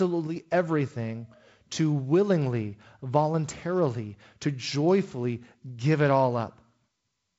absolutely everything to willingly, voluntarily, to joyfully give it all up.